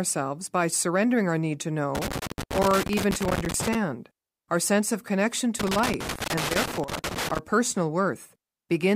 ourselves by surrendering our need to know, or even to understand, our sense of connection to life, and therefore our personal worth, begins